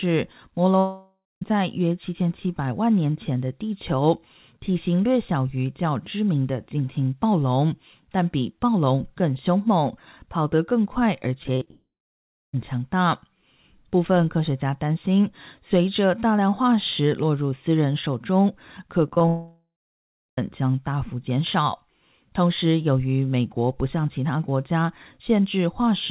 示，魔龙在约七千七百万年前的地球，体型略小于较知名的近亲暴龙，但比暴龙更凶猛，跑得更快，而且更强大。部分科学家担心，随着大量化石落入私人手中，可供本将大幅减少。同时，由于美国不像其他国家限制化